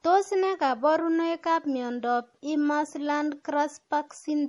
Tos ne kaborunoikab miondop Imerslund Grasbeck